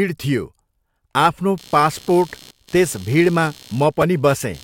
थियो, आफ्नो पासपोर्ट त्यस भिडमा म पनि बसेँ।